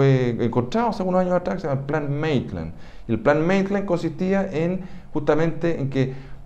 fue encontrado hace unos años atrás, se llama el Plan Maitland. el Plan Maitland consistía en justamente en que